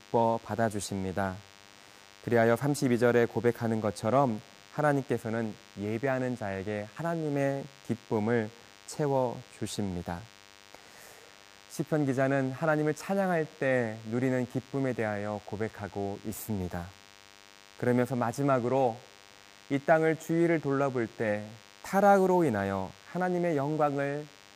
기뻐 받아주십니다. 그리하여 32절에 고백하는 것처럼 하나님께서는 예배하는 자에게 하나님의 기쁨을 채워 주십니다. 시편 기자는 하나님을 찬양할 때 누리는 기쁨에 대하여 고백하고 있습니다. 그러면서 마지막으로 이 땅을 주위를 돌아볼 때 타락으로 인하여 하나님의 영광을